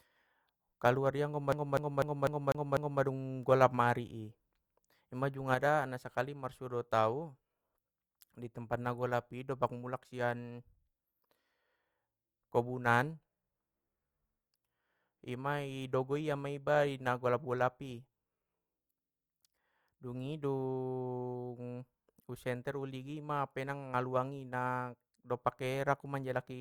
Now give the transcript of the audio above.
kaluar ia anggo mang golap ma ari i, i ma jungada mandung marsuo dot au, di tempat na golap i dompak mulak sian kobunan, i ma i dogo ia ma iba i golap golap i. Dungi dung u u senter u ligin mang penang haluang i, na dompak ke ia rangku majalaki mangan i borngin ni